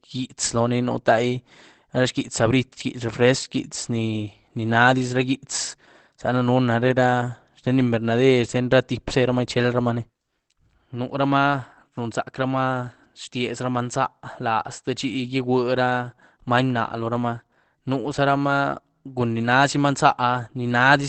gyietz loní, nú ndai ra xquietz zabrit, xquietz refrescw, xquietz ni, ni nadiz ra gyietz. Zaën danun nareh rah xten invernader, ra tiep´ zerama ichielyramaani. Nuramaa runzac´ramaa xtiezramaa nzálaz techi igwe ra many mna loramaa, nuzaramaa cun ni nazima nzá ah ni nadiez